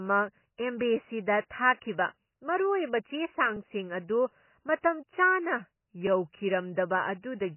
ꯑꯦꯝꯕꯦꯁꯤꯗ ꯊꯥꯈꯤꯕ ꯃꯔꯨꯑꯣꯏꯕ ꯆꯦ ꯆꯥꯡꯁꯤꯡ ꯑꯗꯨ ꯃꯇꯝꯆꯥꯅ ꯌꯧꯈꯤꯔꯝꯗꯕ ꯑꯗꯨꯗꯒꯤ